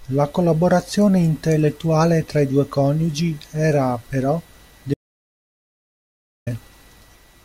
La collaborazione intellettuale tra i due coniugi era, però,